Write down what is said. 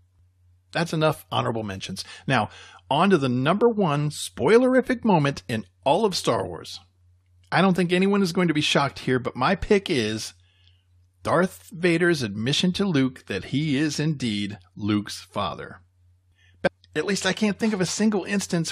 That's enough honorable mentions. Now, on to the number one spoilerific moment in all of Star Wars. I don't think anyone is going to be shocked here, but my pick is Darth Vader's admission to Luke that he is indeed Luke's father. At least I can't think of a single instance